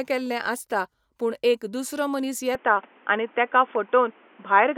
केल्ले आसता पूण एक दुसरो मनीस येता आनी तेका फटोवन भायर